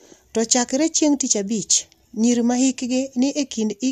To chakre chieng’ tich abich, nyiri ma hikgi ni e kind higni